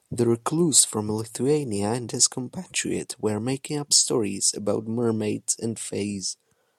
The recluse from Lithuania and his compatriot were making up stories about mermaids and fays.